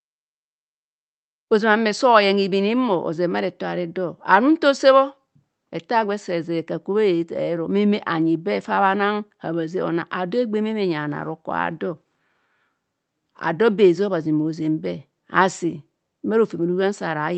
amar rofem a hime me anyi ozama ame so oyeng hibhini mmo ozeng bha rato aro do aru nta osebho ete agwe sa eze eka kubho eero meme re anyi be fa bhanang habiazeng onang ado egbe ememe enyi bhano aroko aado ado be hezeng obhazi ma ozeng be asi bharofem a ruhan sara